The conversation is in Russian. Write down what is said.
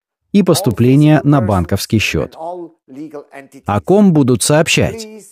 и поступления на банковский счет. О ком будут сообщать?